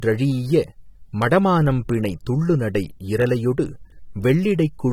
றழீஇய மடமானம்பிணை துள்ளுநடையிரலையொடு வெள்ளிடைக்